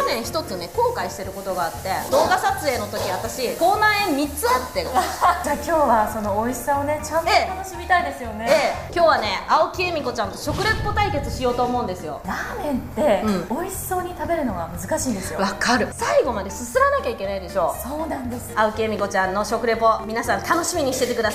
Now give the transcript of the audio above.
年一つね後悔してることがあって動画撮影の時私口内炎3つあって じゃあ今日はその美味しさをねちゃんと楽しみたいですよね、ええ今日はね青木恵美子ちゃんと食レポ対決しようと思うんですよラーメンって、うん、美味しそうに食べるのが難しいんですよわかる最後まですすらなきゃいけないでしょそうなんです青木恵美子ちゃんの食レポ皆さん楽しみにしててくだ